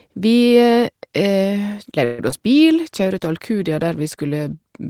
Vi leide oss bil, kjørte til Alcudia, der vi skulle